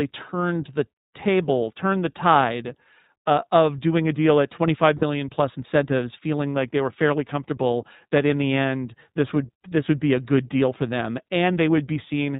turned the table turned the tide uh, of doing a deal at 25 million plus incentives, feeling like they were fairly comfortable that in the end this would this would be a good deal for them, and they would be seen